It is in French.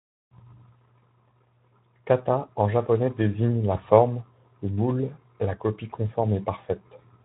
Kata, en japonais, désigne la forme, le moule, la copie conforme et parfaite.